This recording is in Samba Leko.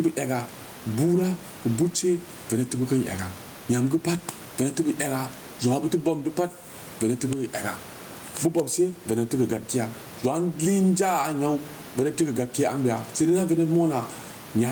ega buraa ega tam geu pat veneb teu ben ega zong aa beu teu bom deu pat veneb teu ega beu bobse veneb teu keu gabkeya zong aa lii in jaya yau veneb teu keu gabke ambeya saidai inda inda veneb mona nya